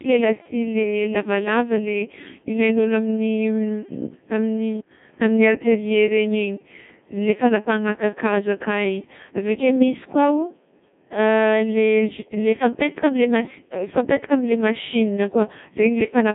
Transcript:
le lasia le lavalava le ilain'ôlo amin'ny amin'ny amin'ny atelier regny igny le fagnapahana kakazo ak hein, avekeo misy koa le le efa mipetaka amle mas- efa mipetaka amle masinina koa regny le